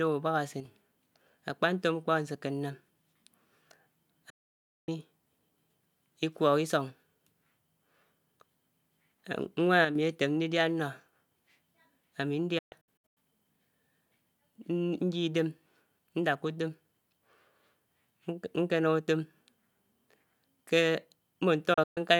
idaap ubàhàsèn, ákpá mkpò nsèkè mbò nàm kwok isòng nwán ámi átèm ndidià ánnò, ámi ndià, njiè idèm ndàkà utón, nkò nàm utòn, mbòtòngò kè